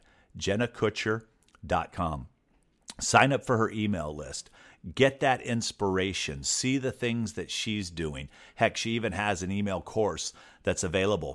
Jenna Kutcher com. Sign up for her email list. Get that inspiration. See the things that she's doing. Heck, she even has an email course that's available